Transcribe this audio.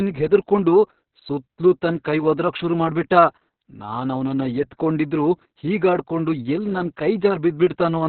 ಹೆದ್ರುಕೊಂಡು ಸುತ್ಲೂ ತನ್ ಕೈ ವದ್ರೋಕ್ ಶುರುಮಾಡ್ಬಿಟ್ಟ, ನಾನ್ ಅವ್ನನ್ನ ಎತ್ಕೊಂಡಿದ್ರೂ ಹೀಗಾಡ್ಕೊಂಡು ಎಲ್ಲ್ ನನ್ ಕೈ ಜಾರ್ ಬಿದ್ಬಿಡ್ತಾನೋ